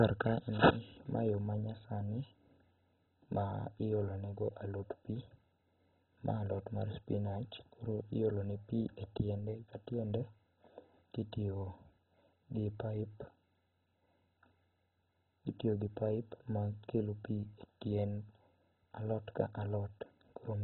kar ka en ni, ma yo ma nyasani, ma iolonego alot pii. Ma alot mar spinach, koro iolo ne pii etiende katiende, kitiyo gi pipe itiyo gi pipe makelo pii etiend alot ka alot koro